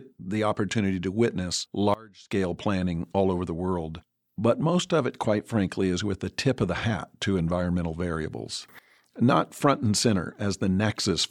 the opportunity to witness large scale planning all over the world. But most of it, quite frankly, is with the tip of the hat to environmental variables, not front and center as the nexus